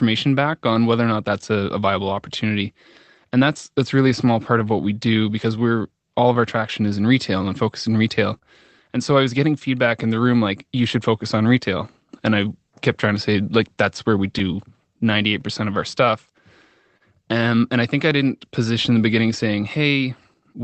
information back on whether or not that's a, a viable opportunity. And that's that's really a small part of what we do because we're all of our traction is in retail and focus in retail. And so I was getting feedback in the room like you should focus on retail. And I kept trying to say like that's where we do 98% of our stuff. Um, and I think I didn't position in the beginning saying, "Hey,